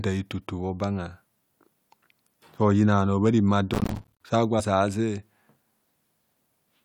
etoto bhobangha soyina bhano bhareme adon sagwo azaze